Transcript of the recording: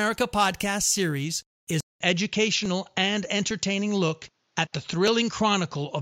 America podcast series is an educational and entertaining look at the thrilling chronicle of